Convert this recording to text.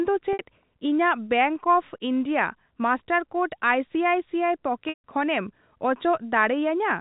ᱫᱚ ᱪᱮᱫ ᱤᱧᱟᱹᱜ bank of India master code ICICI pocket ᱠᱷᱚᱱᱮᱢ ᱚᱪᱚᱜ ᱫᱟᱲᱮᱭ ᱟᱹᱧᱟᱹ